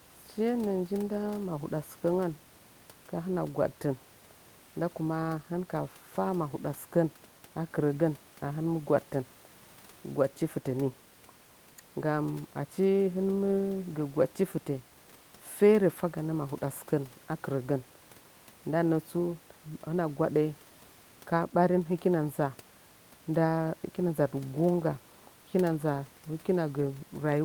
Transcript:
Shiye nə ndinnda mahuɗa sɨkə ngən ka hɨna gwaɗtɨn nda kuma hɨn ka fa mahuɗə sɨkən akɨrəgən ahɨnmi gwaɗtɨn gwadchi fɨtəni gam achi hɨnmɨ gə gwadchi fitə fere faganə mahuɗu sɨkan akɨrag ndan nətsu hina gwaɗa ka ɓarin hɨkina nza nda hɨkina ma nda gongga hɨkima nza hiəking go rayuwan